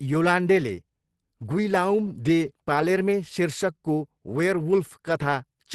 योलान्डेले Guillaume de Palerme शीर्षकको werewolf कथा